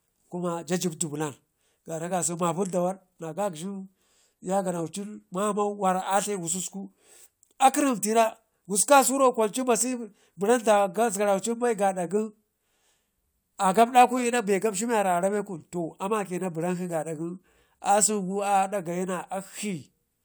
kuma ja jib du blan gada kasən mapinda wadne gagəghen yaganaucin mamau wara a dlayi kususku a kəremtina kusku kasuro kwancin basi rin dawa gasgaraucin bai, gadda a gabdakun l'dak be gabshu miwara arame kun to amakgəna brankshi gaada gɗn asuku ada gyayi na akshi